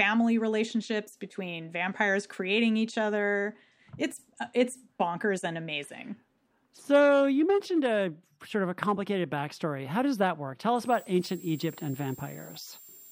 family relationships between vampires creating each other. It's it's bonkers and amazing. So you mentioned a sort of a complicated backstory. How does that work? Tell us about ancient Egypt and vampires.